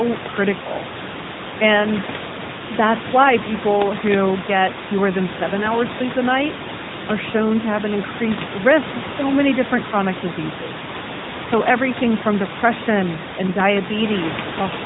critical. And that's why people who get fewer than seven hours sleep a night are shown to have an increased risk of so many different chronic diseases. So, everything from depression and diabetes to